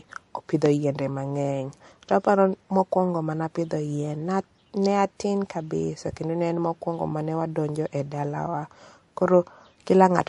opidho yiende mang'eny. To aparo mokuongo mana ne atin kabisa ne en mokwongo manewadonjo e dalawa. koro Kila ng'ato